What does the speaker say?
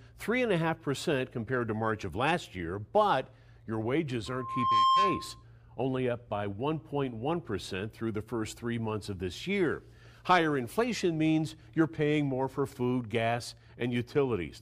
3.5% compared to March of last year, but your wages aren't keeping pace, only up by 1.1% through the first three months of this year. Higher inflation means you're paying more for food, gas, and utilities.